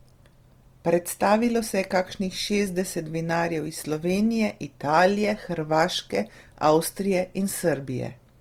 Predstavilo se je kakšnih šestdeset vinarjev iz Slovenije, Italije, Hrvaške, Avstrije in Srbije.